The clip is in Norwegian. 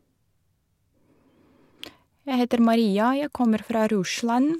Jeg heter Maria, jeg kommer fra Russland.